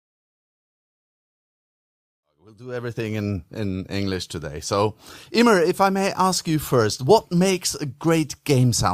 utenlandske gjester med oss i dag. We'll do everything in, in English today. So, Eimear, if I may ask you first, what makes a great game